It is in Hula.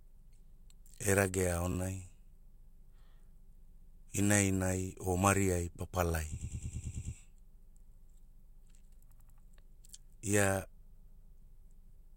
erage aonai, inainai oh mari ai pa palai. Ia,